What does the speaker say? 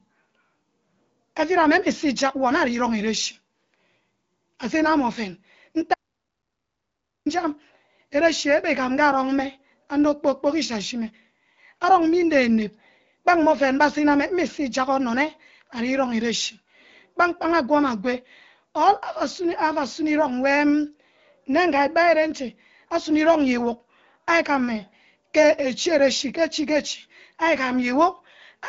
euid ameh mmusu jag wor nne ari rong ere-chi, aeme meh ouen ntag jem ere-chi egwe igam ngee apong meh inep-inep, bang mmeh ouen wor aseme meh mmisu ijagha onor nne arigeh irong ere. Chi kpang-kpang agwu wor agoi or aua sunor irong nwem nne gbai nje, asono irong nne iwuk arigam meh ke echi-erechi ke echi ari gam ye iwuk